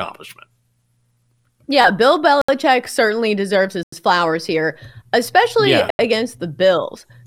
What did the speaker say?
accomplishment. Yeah, Bill Belichick certainly deserves his flowers here, especially yeah. against the Bills.